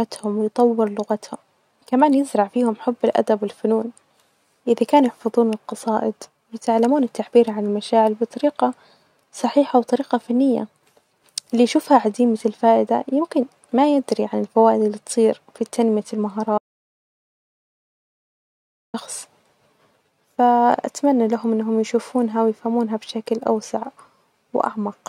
ذاكرتهم ويطور لغتهم، كمان يسرع فيهم حب الأدب والفنون، وإذا كان يحفظون القصائد يتعلمون التعبير عن المشاعر بطريقة صحيحة، وطريقة فنية، اللي يشوفها عديمة الفائدة ممكن ما يدري عن الفوائد اللي تصير في تمنية المهارات الشخص فا أتمني لهم أنهم يشوفونها ويفهمونها بشكل أوسع وأعمق.